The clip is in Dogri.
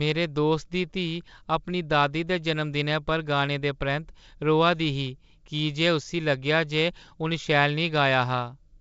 मेरे दोस्तै दी धीऽ अपनी दादी दे जनमदिनै पर गाने दे परैंत्त रोआ दी ही की जे उस्सी लग्गेआ जे उन शैल निं गाया हा।